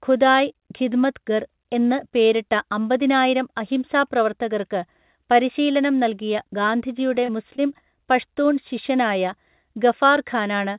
ഖുദായ് ഖിദ്മത്ഗർ എന്ന് പേരിട്ടഅമ്പതിനായിരം അഹിംസാപ്രവർത്തകർക്ക് പരിശീലനം നൽകിയ ഗാന്ധിജിയുടെ മുസ്ലിം പഷ്തൂൺ ശിഷ്യനായ ഗഫാർ ഖാനാണ്